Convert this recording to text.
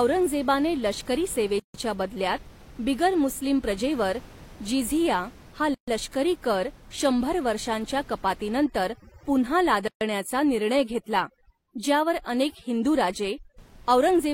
औरंगजेबाने लष्करी सेवेच्या बदल्यात बिगर मुस्लिम प्रजेवर जिझिया हा लष्करी कर शंभर वर्षांच्या कपातीनंतर पुन्हा लादण्याचा निर्णय घेतला, ज्यावर अनेक हिंदू राजे, औरंगजेबाचे